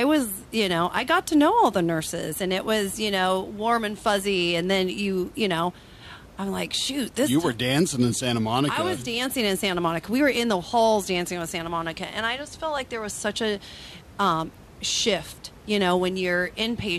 was, you know, I got to know all the nurses and it was, you know, warm and fuzzy and then you, you know, I'm like, shoot, this. You were dancing in Santa Monica. I was dancing in Santa Monica. We were in the halls dancing with Santa Monica. And I just felt like there was such a um, shift, you know, when you're inpatient